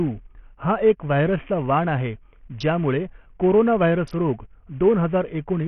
to हा एक व्हायरसचा वाण आहे ज्यामुळे कोरोनाव्हायरस रोग दोन हजार एकोणीस